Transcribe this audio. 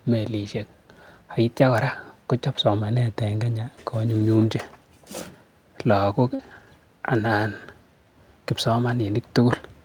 ak itya kora Kochab somanet konyunyuchi lakok anan kipsomaninik tugul.